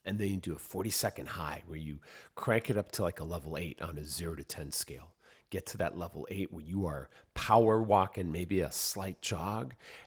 And then you do a 40 second high where you crank it up to like a level eight on a zero to 10 scale get to that level eight where you are power walking, maybe a slight jog,